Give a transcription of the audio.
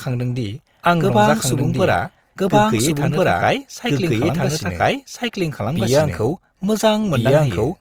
आं रंजाखांदों दि गोबां सुबुंफोरा गोगोयै थानो थाखाय साइक्लिं खालामगासिनो। बियो आंखौ